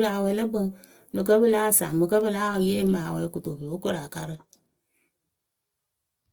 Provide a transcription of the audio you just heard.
rɨ awɛ lǝ kpǝŋ mɨ kǝ́ pɨ láa saŋ mɨ kǝ́ pɨ lée yee mɨ awɛ kɨto pɨ lóo koru akarǝ.